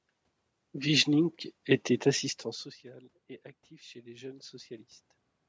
Wijninckx était assistant social et actif chez les Jeunes socialistes.